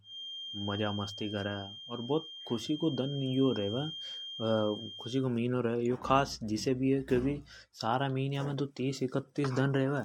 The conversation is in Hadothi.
मजा करे। और यो खास जिसे भी है की बाकी सारा मिन्या मे तीस इक तीस दन रे